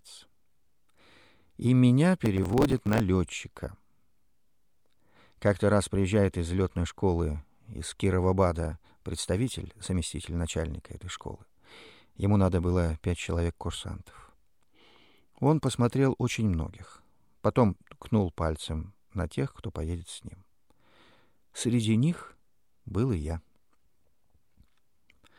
И меня переводят на летчика. Как-то раз приезжает из летной школы из Кировобада представитель, заместитель начальника этой школы. Ему надо было пять человек-курсантов. Он посмотрел очень многих, потом ткнул пальцем на тех, кто поедет с ним. Среди них был и я.